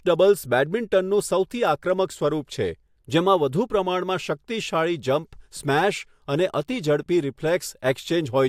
doubles બેડમિન્ટનનું સૌથી આક્રમક સ્વરૂપ છે, જેમાં વધુ પ્રમાણમાં શક્તિશાળી જમ્પ સ્મેશ અને અતિ ઝડપી રિફ્લેક્સ એક્સચેન્જ હોય